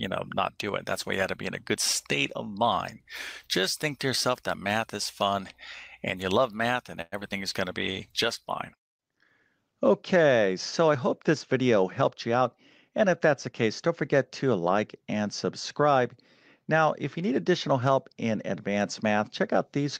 you know, not do it. That's why you got to be in a good state of mind. Just think to yourself that math is fun and you love math and everything is going to be just fine. Okay, so I hope this video helped you out. And if that's the case, don't forget to like and subscribe. Now, if you need additional help in advanced math, check out these